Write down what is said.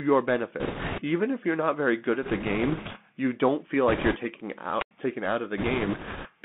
your benefit. Even if you're not very good at the game, you don't feel like you're taking out taken out of the game